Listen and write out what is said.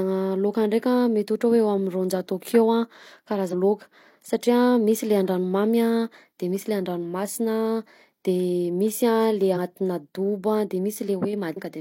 laoka ndreka mety ohatra hoe eo amy roanjato akeo karazagna laoka satria misy le an-dranomamy a de misy le an-dranomasina de misy a le agnatina dobo de misy le hoe madinika de